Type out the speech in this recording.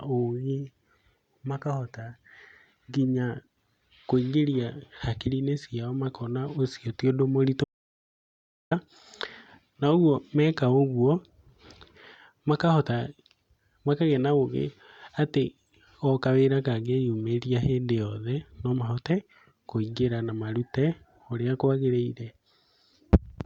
ũgĩ, makahota nginya kũingĩria hakiri-inĩ cia makona ũcio ti ũndũ mũritũ Na ũguo meka ũguo, makohota, makagĩa na ũgĩ atĩ, o kawĩra kangĩyumĩria o hĩndĩ yothe, nomahote kũingĩra na marute ũrĩa kwagĩrĩire.